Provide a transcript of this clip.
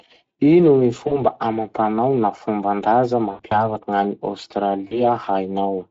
Ino gny fomba amam-panao na fomban-draza mampiavaky gn'any Ostralia hainao?